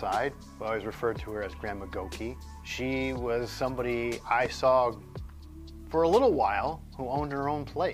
side, I always referred to her as Grandma Goki, she was somebody I saw for a little while who owned her own